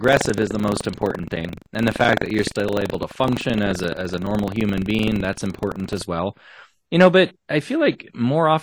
aggressive is the most important thing. And the fact that you're still able to function as a as a normal human being, that's important as well. You know, but I feel like more often